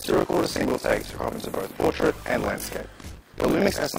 you record a single take to crop into both portrait and landscape. The Lumix S9